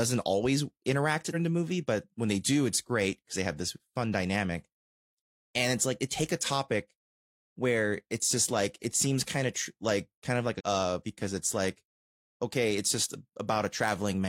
doesn't always interact in the movie, but when they do, it's great because they have this fun dynamic. And it's like it take a topic where it's just like it seems kind of tr- like kind of like uh, because it's like okay, it's just about a traveling